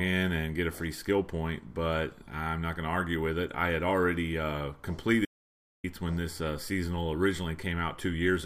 in and get a free skill point, but I'm not going to argue with it. I had already uh, completed feats when this uh, seasonal originally came out two years